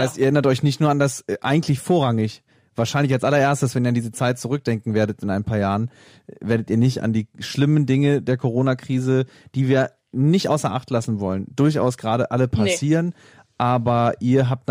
heißt, ihr erinnert euch nicht nur an das äh, eigentlich vorrangig, wahrscheinlich als allererstes, wenn ihr an diese Zeit zurückdenken werdet in ein paar Jahren, werdet ihr nicht an die schlimmen Dinge der Corona-Krise, die wir nicht außer Acht lassen wollen, durchaus gerade alle passieren, nee aber ihr habt